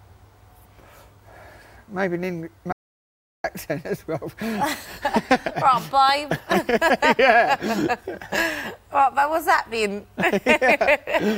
maybe an, Eng maybe accent as well. right, babe. yeah. right, but what's that mean? yeah.